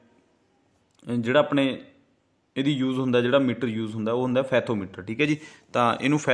ਜਿਹੜਾ ਆਪਣੇ ਇਹਦੀ ਯੂਜ਼ ਹੁੰਦਾ ਜਿਹੜਾ ਮੀਟਰ ਯੂਜ਼ ਹੁੰਦਾ ਉਹ ਹੁੰਦਾ ਫੈਥੋਮੀਟਰ ਠੀਕ ਹੈ ਜੀ ਤਾਂ ਇਹਨੂੰ